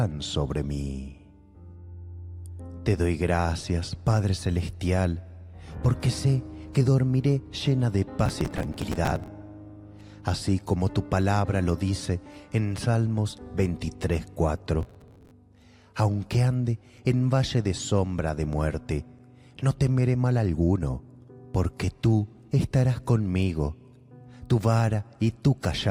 sobre mí. Te doy gracias, Padre Celestial, porque sé que dormiré llena de paz y tranquilidad, así como tu palabra lo dice en Salmos 4 aunque ande en valle de sombra de muerte, no temeré mal alguno, porque tú estarás conmigo. Tu vara y tu callado